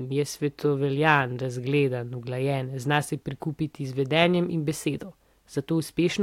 je svetovljan, razgledan, uglajen, zna se prikupiti z vedenjem in besedo, zato uspešno